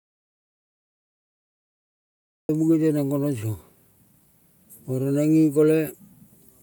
kaiong munge teneng gonong song, oro neng nge kole